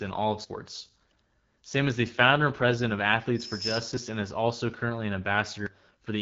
in all of sports. Sam is the founder and president of Athletes for Justice and is also currently an ambassador for the